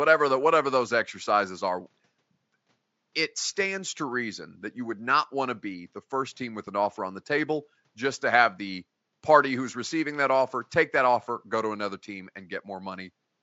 whatever that whatever those exercises are. It stands to reason that you would not want to be the first team with an offer on the table just to have the party who's receiving that offer take that offer, go to another team, and get more money